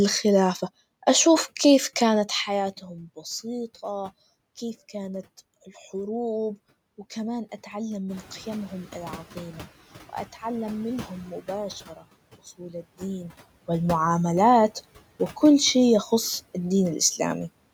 الخلافة, أشوف كيف كانت حياتهم بسيطة, كيف كانت الحروب؟! وكمان أتعلم من قيمهم العظية, وأتعلم منهم مباشرة أصول الدين والمعاملات, وكل شي يخص الدين الإسلامي.